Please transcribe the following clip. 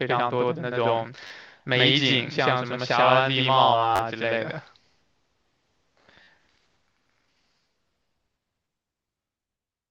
常多的那种美景，像什么峡湾地貌啊之类的。